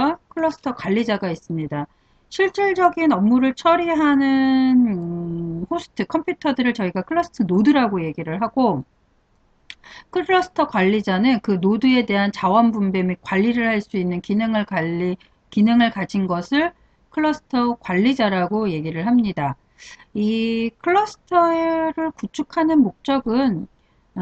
클러스터 관리자가 있습니다. 실질적인 업무를 처리하는 음, 호스트 컴퓨터들을 저희가 클러스터 노드라고 얘기를 하고 클러스터 관리자는 그 노드에 대한 자원 분배 및 관리를 할 수 있는 기능을 관리 기능을 가진 것을 클러스터 관리자라고 얘기를 합니다. 이 클러스터를 구축하는 목적은